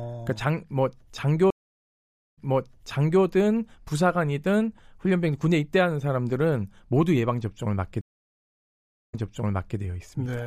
그러니까 장뭐 장교든 부사관이든 훈련병 군에 입대하는 사람들은 모두 예방 접종을 맞게 되어 있습니다.